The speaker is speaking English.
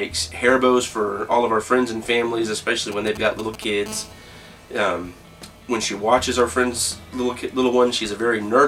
makes hair bows for all of our friends and families, especially when they've got little kids. Um, when she watches our friends' little little ones, she's a very